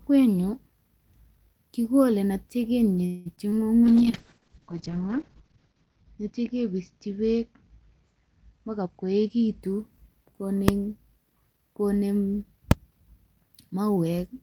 kokwenyun, kigole aitya kinyityi ng'ung'unyek kochang'a aitya kibisyi beek agoi koekitun konem mauek.